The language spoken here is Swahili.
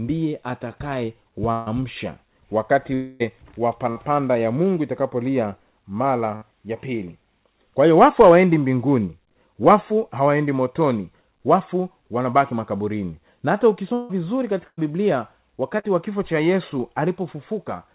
ndiye atakaye waamsha wakati ule wa parapanda ya mungu itakapolia mara ya pili kwa hiyo wafu hawaendi mbinguni wafu hawaendi motoni wafu wanabaki makaburini na hata ukisoma vizuri katika biblia wakati wa kifo cha yesu alipofufuka